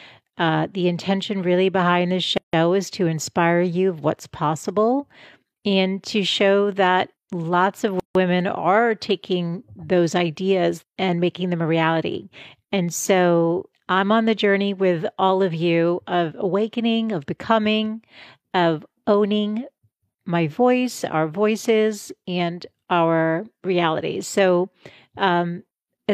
uh, the intention really behind this show is to inspire you of what's possible and to show that lots of women are taking those ideas and making them a reality. And so I'm on the journey with all of you of awakening, of becoming, of owning my voice, our voices, and our realities. So um,